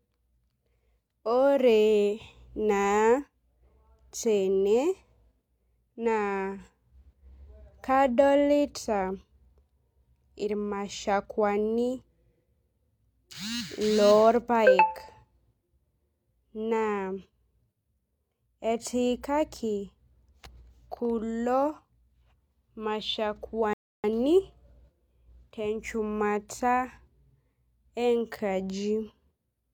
Ore naa tene naa kadolita irmashakuani lorpaek naa etiikaki kulo mashakuani tenchumata enkaji